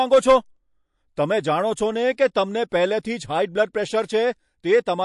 માંગો છો! તમે જાણો છો ને કે તમને પહેલેથી જ હાઈ બ્લડ પ્રેશર છે, તે